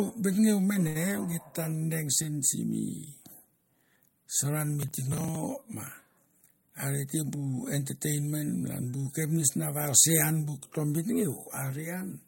benengeu mene geit ta deng sen simi saran mi tino ma areta bu entertainmen malan bu kapnets vavse an bu koto benngeu are an